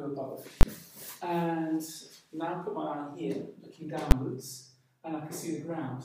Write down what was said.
above. And now I put my eye here, looking downwards, and I can see the ground,